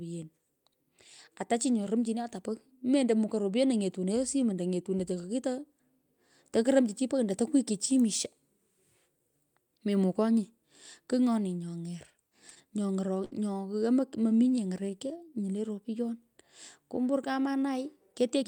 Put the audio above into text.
ropyen. ata chi romchini ata pegh. mendo mukoi ropyenu. ng’etuneo simu ando ng’etuno atu kokito. takuromchi chi pogh ando taku kwighchi chi misho. memukonye. kiigh nyoni nyo any’er. Nyo ng’orok nyo yomoi. mominye ny’orokyo nyu le ropyon. Kumbur kamanai. ketekyo